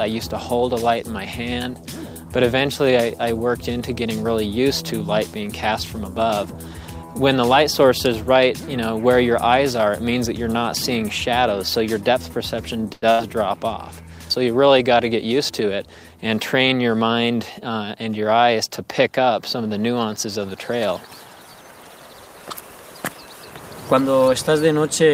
I used to hold a light in my hand, but eventually I, I worked into getting really used to light being cast from above. When the light source is right, you know, where your eyes are, it means that you're not seeing shadows, so your depth perception does drop off. So you really got to get used to it and train your mind uh, and your eyes to pick up some of the nuances of the trail. Cuando estás de noche